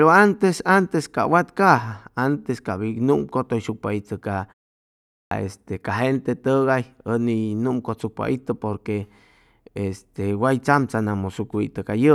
antes antes cap wataja antes cap hʉy numcʉtʉyshucpa itʉ ca ca este ca gente tʉgay ʉni numcʉtsucpa itʉ porque este way tzamtzamnajmusucʉ itʉ ca